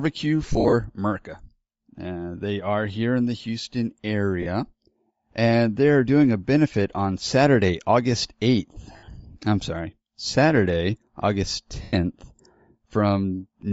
Barbecue for Merica. Uh, they are here in the Houston area and they're doing a benefit on Saturday, August 8th. I'm sorry, Saturday, August 10th from